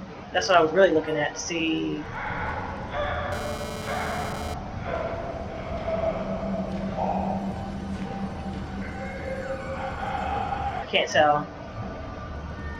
That's what I was really looking at to see. I can't tell.